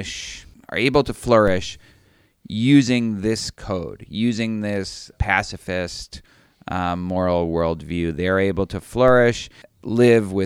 are able to flourish using this code, using this pacifist um, moral worldview. They are able to flourish, live with